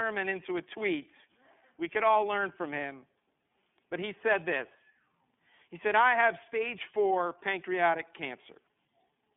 sermon into a tweet. We could all learn from him. But he said this He said, I have stage four pancreatic cancer.